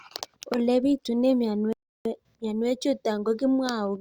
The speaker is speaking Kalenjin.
Ole pitune mionwek chutok ko kimwau